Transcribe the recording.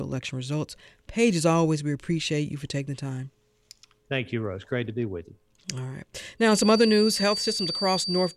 election results. Paige, as always, we appreciate you for taking the time. Thank you, Rose. Great to be with you. All right. Now, some other news health systems across North